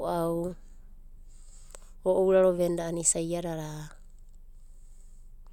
au. Vo ouraro venida va isai i'idada